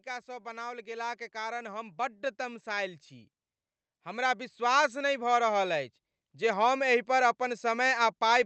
तरीकासँ बनाओल गेलाक कारण हम बड्ड तमसाएल छी। हमरा विश्वास नहि भऽ रहल अछि जे हम एहि पर अपन समय आ पाइ